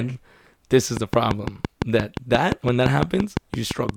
this is the problem that that when that happens, you struck